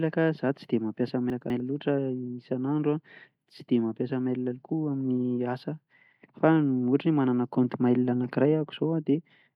herinandro zay mety intelo isan-kerinandro ahako no manao fantanjahantena, ankoatr'izay moa mety misy koa ny lalao lalao baolina ohatra de efa